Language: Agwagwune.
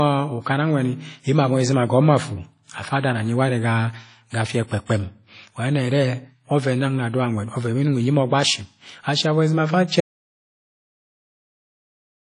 ukana anwẹni emo abọni iz̵im agom mọ afu afa adana anyi ware ga afia ekpẹkpẹm. Wa nwẹ ẹna irẹ ọvẹn nang na dọng nwẹd ovẹn yẹ imọng inyi mọ ogba asi. Ashi abọni iz̵im afa achẹrẹ